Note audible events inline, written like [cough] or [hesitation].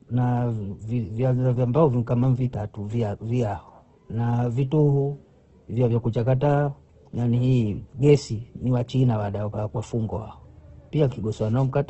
na [hesitation] na vya mbao viko kama vitatu, vya vya [hesitation] na vituhu vya [hesitation] vya kuchakata nanihii gesi ni wachina wada hao kasungua, pia kigosowa nao